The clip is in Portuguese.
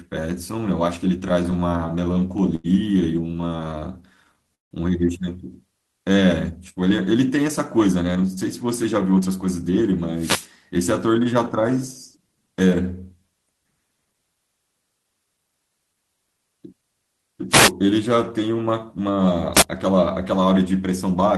Pattinson. Eu acho que ele traz uma melancolia e uma, um revestimento. É, tipo, ele, ele tem essa coisa, né? Não sei se você já viu outras coisas dele, mas esse ator ele já traz. é, Tipo, ele já tem uma, uma aquela, aquela aura de pressão baixa,